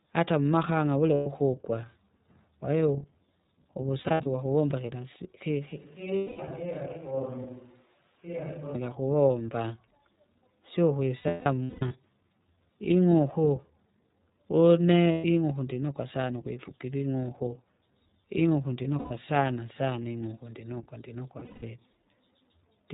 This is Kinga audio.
ata mmahang'a vule vukukwa, kwahiyo uvusafi wakuvomba kilasi- ki- kila kila kikono, kila kikono kyakuvomba siyo kwesamwa, ing'uku, une ing'uku ndinuka sana ukwifukira ing'uku ing'uku ndinukwa sana sana ing'uku ndinuka ndunuka lwere,